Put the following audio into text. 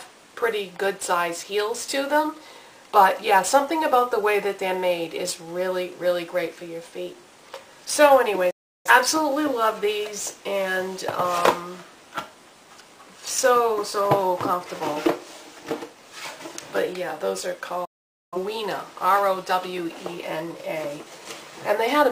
pretty good size heels to them. But yeah, something about the way that they're made is really, really great for your feet. So anyways, absolutely love these and um, so, so comfortable. But yeah, those are called Rowena, R-O-W-E-N-A. And they had them